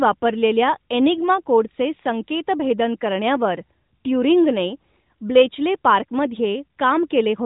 वापरलेल्या एनिग्मा कोडचे संकेतभेदन करण्यावर ट्युरिंगने ब्लेचले पार्कमध्ये काम केले